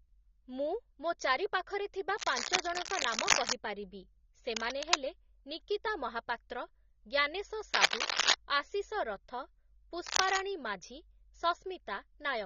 ମୁଁ ମୋ' ଚାରି ପାଖରେ ଥିବା ପାଞ୍ଚଜଣଙ୍କ ନାମ କହିପାରିବି ସେମାନେ ହେଲେ ନିକିତା ମହାପାତ୍ର ଜ୍ଞାନେସ ସାହୁ ଆଶିଷ ରଥ ପୁଷ୍ପାରାଣୀ ମାଝୀ ସସ୍ମିତା